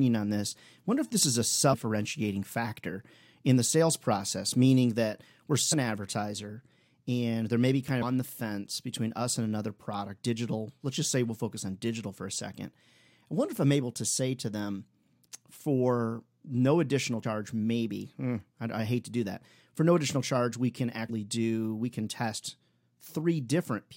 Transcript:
on this. Wonder if this is a sellable differentiating factor in the sales process, meaning that we're sitting an advertiser and they're maybe kind on the fence between us and another product, digital. Let's just say we'll focus on digital for a second. I wonder if I'm able to say to them for no additional charge, maybe. Mm. I, I hate to do that. For no additional charge, we can actually do, we can test three different